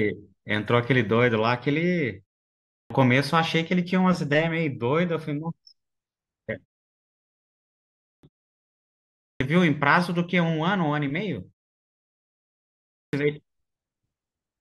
entrou aquele doido lá, aquele. começo eu achei que ele tinha umas ideias meio doidas. Eu falei, "Não, viu em prazo do que um ano, um ano e meio? você ver